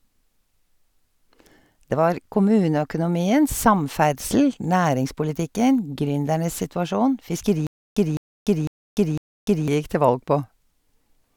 Det var kommuneøkonomien, samferdsel, næringspolitikken, gründernes situasjon, fiskeripolitikken gikk til valg på.